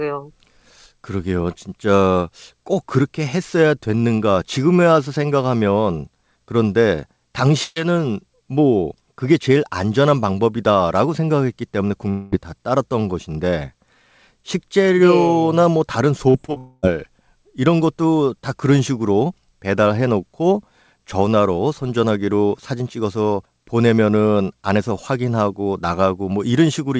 그러게요. 진짜 꼭 그렇게 했어야 됐는가. 지금에 와서 생각하면 그런데 당시에는 뭐 그게 제일 안전한 방법이다라고 생각했기 때문에 국민들이 다 따랐던 것인데 네. 식재료나 뭐 다른 소포 배달 이런 것도 다 그런 식으로 배달해 놓고 전화로 선전하기로 사진 찍어서 보내면은 안에서 확인하고 나가고 뭐 이런 식으로